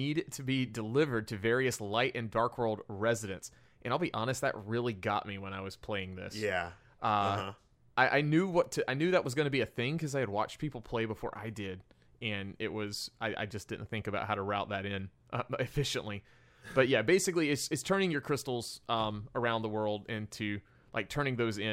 need to be delivered to various light and dark world residents. And I'll be honest, that really got me when I was playing this. Yeah. Uh, uh-huh. I, I knew what to, I knew that was going to be a thing because I had watched people play before I did, and it was I, I just didn't think about how to route that in uh, efficiently. But yeah, basically, it's it's turning your crystals um, around the world into like turning those in